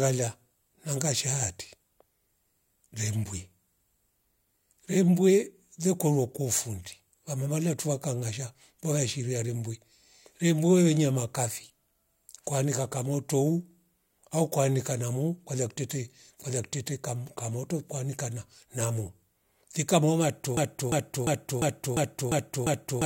ngala nangasha hati rembwi rembwe le kwalua kuo ufundi wamemalia tuwa kangasha vwa sheria rembwi rembwe venyia makafi kwanika kakamotu au kwanika na muu kwalia kitete kwalia kitete kam- kamoto kuanika na- namo fika moma to